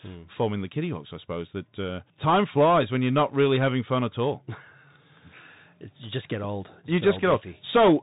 mm. forming the Kittyhawks, I suppose. That uh, time flies when you're not really having fun at all. you just get old. Just you get just old get beefy. old. So,